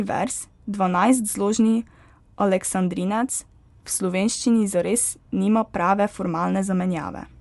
verz, dvanajstzložni aleksandrinec, v slovenščini zares nima prave formalne zamenjave.